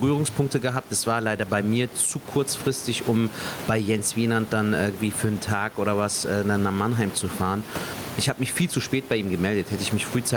Berührungspunkte gehabt. Das war leider bei mir zu kurzfristig, um bei Jens Wienand dann irgendwie für einen Tag oder was äh, dann nach Mannheim zu fahren. Ich habe mich viel zu spät bei ihm gemeldet. Hätte ich mich frühzeitiger